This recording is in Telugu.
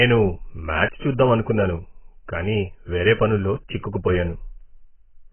నేను మ్యాచ్ చూద్దామనుకున్నాను కానీ వేరే పనుల్లో చిక్కుకు పోయాను.